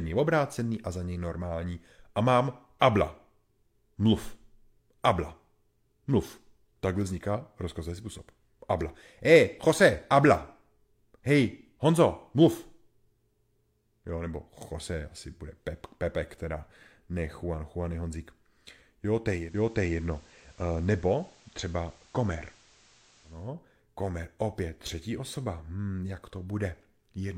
něj obrácený a za něj normální. A mám abla. Mluv. Abla. Mluv. Takhle vzniká rozkazový způsob. Abla. Hej, Jose, abla. Hej, Honzo, mluv. Jo, nebo Jose, asi bude Pep, Pepek, teda ne Juan, Juan je Honzík. Jo, to je jedno. E, nebo třeba komer. Ano, Kome, opět třetí osoba, hmm, jak to bude?